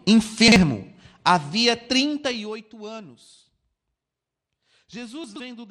enfermo, havia 38 anos. Jesus, vendo